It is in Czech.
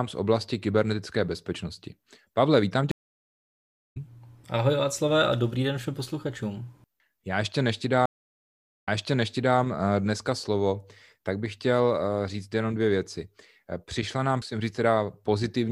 z oblasti kybernetické bezpečnosti. Pavle, vítám tě Ahoj Václavé a dobrý den všem posluchačům. Já ještě než ti dám eh, dneska slovo, tak bych chtěl eh, říct jenom dvě věci. Eh, přišla nám, musím říct, teda pozitivní